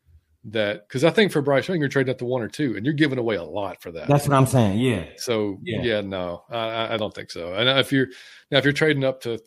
that because I think for Bryce Young you're trading up to one or two, and you're giving away a lot for that. That's what I'm saying. Yeah. So yeah, yeah no, I, I don't think so. And if you're now if you're trading up to